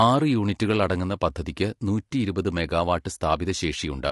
ആറ് യൂണിറ്റുകൾ അടങ്ങുന്ന പദ്ധതിക്ക് നൂറ്റിഇരുപത് മെഗാവാട്ട് സ്ഥാപിത ശേഷിയുണ്ട്.